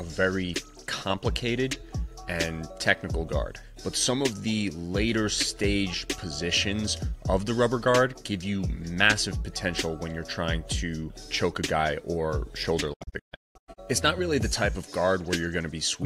very complicated and technical guard. But some of the later stage positions of the rubber guard give you massive potential when you're trying to choke a guy or shoulder lock the guy. It's not really the type of guard where you're going to be